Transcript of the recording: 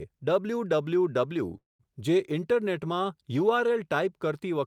W W W, જે ઈન્ટરનેટમાં URL type કરતી